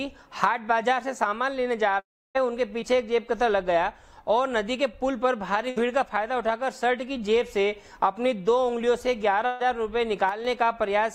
हाट बाजार से सामान लेने जा थे उनके पीछे एक जेब कतरा लग गया और नदी के पुल पर भारी भीड़ का फायदा उठाकर शर्ट की जेब से अपनी दो उंगलियों से ग्यारह हजार रुपये निकालने का प्रयास